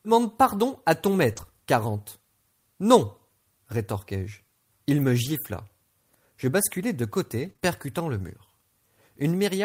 Demande pardon à ton maître, quarante. Non, rétorquai-je. Il me gifla. Je basculai de côté, percutant le mur. Une myriade